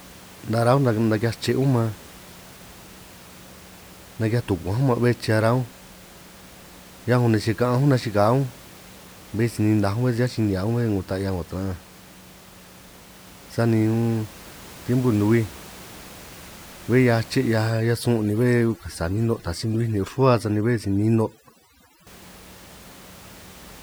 nara unj naki'hiaj che' unj man, naki'hia tukuanj unj man be'é che ara unj hiaj, ni si ka'anj unj nachikaj unj bé si ninaj unj bé si nasij nihia unj, bé ta 'hia 'ngo taran'anj sani un tiempo nuhuij bé 'hiaj aché 'hiaj 'hiaj sun', ni bé sa' nino' taj si nuhuij nin' rruhua sani bé si nino'.